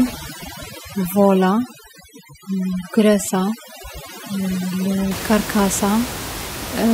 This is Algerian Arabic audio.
الفولا. الكراسا. الـ الكركاسا.